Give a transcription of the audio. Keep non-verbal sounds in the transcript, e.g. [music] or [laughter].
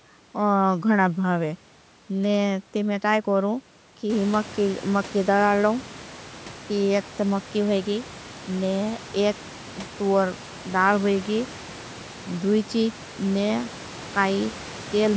[hesitation] गना भावे ने तीमेटाय कोरों। किही मक्की दाललों ती एकत मक्की होईगी ने एक तूर दाल होईगी। दुईची ने काई तेल